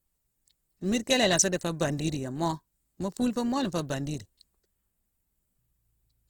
Mmide ké la ilasa di fé bandidu ya: mo. Mu fule fune mo lé mu fé bandida.